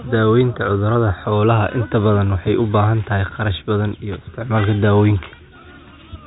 Daawaynta cudurada xoolaha inta badan waxay u baahan tahay kharash badan iyo isticmaalka dawooyinka.